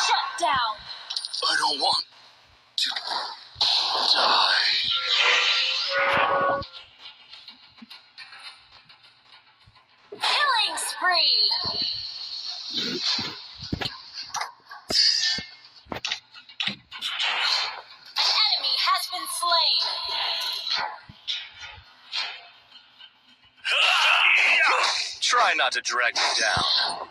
Shut I don't want to die. Killing spree! not to drag me down.